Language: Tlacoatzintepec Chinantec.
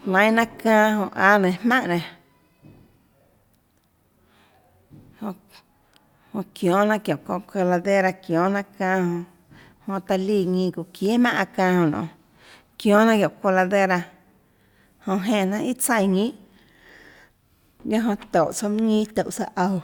çionê jnanà çiónhå çounã coladera çionê jnanàçanâ jonã jonã taã líã ñinã çuuã çinhà jmaùnhà aâ çanâ joãnonê çionê jnanà çiónhå coladera jonã jenè jnanà íà tsaíã ñinhàguiaâ jonã tióhå tsouã minhà ñinâ tióhå tsouã aunå